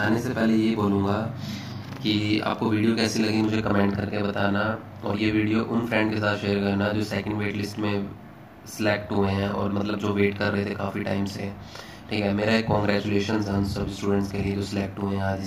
जाने से पहले यही बोलूँगा कि आपको वीडियो कैसी लगी मुझे कमेंट करके बताना और ये वीडियो उन फ्रेंड के साथ शेयर करना जो सेकंड वेट लिस्ट में सिलेक्ट हुए हैं और मतलब जो वेट कर रहे थे काफ़ी टाइम से ठीक है मेरा एक कॉन्ग्रेचुलेशन है उन सब स्टूडेंट्स के लिए जो सिलेक्ट हुए हैं आज